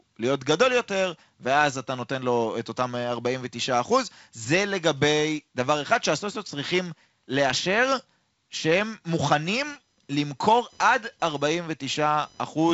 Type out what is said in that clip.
להיות גדול יותר, ואז אתה נותן לו את אותם 49 אחוז. זה לגבי דבר אחד שהסוציו צריכים לאשר שהם מוכנים למכור עד 49 אחוז